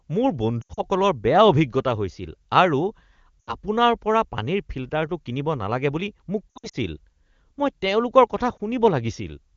মোৰ বন্ধুসকলৰ বেয়া অভিজ্ঞতা হৈছিল আৰু আপোনাৰ পৰা পানীৰ ফিল্টাৰটো কিনিব নালাগে বুলি মোক কৈছিল। মই তেওঁলোকৰ কথা শুনিব লাগিছিল। (গ্ৰাহক)